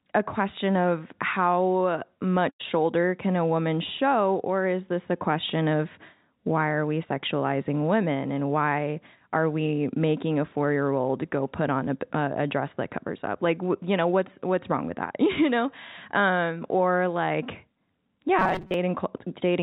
a question of how much shoulder can a woman show, or is this a question of why are we sexualizing women and why are we making a four year old go put on a, a, dress that covers up? Like, you know, what's what's wrong with that? you know, um, or like, yeah, dating dating